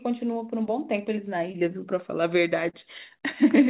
continua por um bom tempo eles na ilha, viu? Pra falar a verdade.